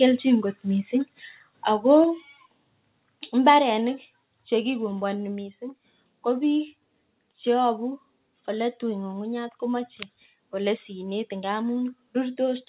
kelchin kot mising. Ako mbarenik chekikomboani mising ko biik cheyabu ole tui ng'ung'unyek komachei ole sinet ngamun rurtos